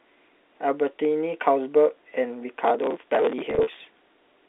Albertini Carlsberg and Ricardo Beverly Hills